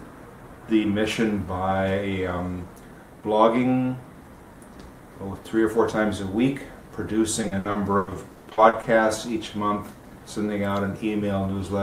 the mission by um, blogging oh, three or four times a week producing a number of podcasts each month, sending out an email newsletter,